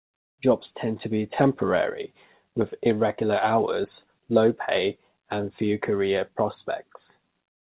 Jobs tend to be temporary, with irregular hours, low pay and few career prospects.